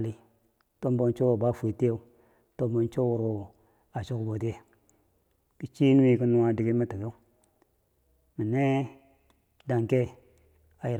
tumbou cho a bwa fwertiyeu tombo cho wuro a chokbou tiye kom chi nuwe kom nuwa dike ma tuke mine danke a yira